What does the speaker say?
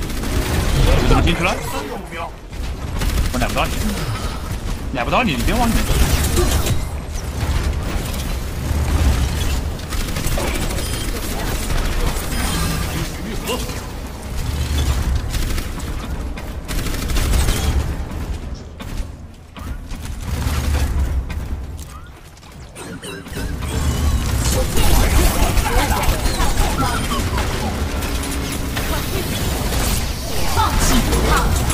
怎么进去了？三个目标。我奶不到你，奶不到你，你别忘记。